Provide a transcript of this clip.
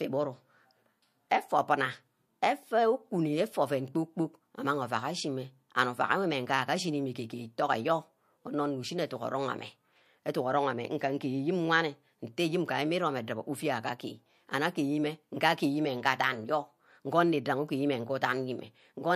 iburu efa obina efa kunni efa oven kpor-kpoork amang ovak ashimeh and ovak wor mme ingaha ashimimeh egage, toh otyor anor-nor ushineh eduk orong ammeh edunk orong ammeh nga gear ayim-meh wanni nte gayi nmeh irome adubor ovey aka gee and ageeh mmeh nga geemeh nga adan your, ngo anor idaghi igemeh ngu idan mmeh, ngo